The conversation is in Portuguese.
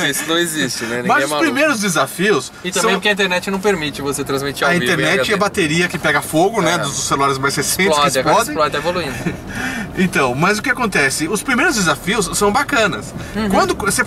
né? Isso não existe, né? Ninguém Mas é os primeiros desafios. E também são... porque a internet não permite você transmitir ao a vivo. internet e é a bateria que pega fogo, né? É. Dos celulares mais recentes explode, que explodem. Explode, evoluindo. então, mas o que acontece? Os primeiros desafios são bacanas. Uhum. Quando você